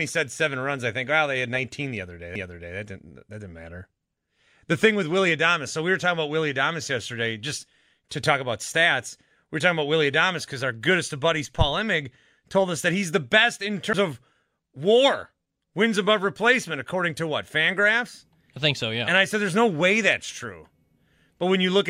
he said seven runs, I think, wow, they had 19 the other day. That didn't that didn't matter. The thing with Willie Adames. So we were talking about Willie Adames yesterday, just to talk about stats. We are talking about Willie Adames because our goodest of buddies, Paul Emig, told us that he's the best in terms of WAR, wins above replacement, according to what Fangraphs. I think so, yeah. And I said, there's no way that's true. But when you look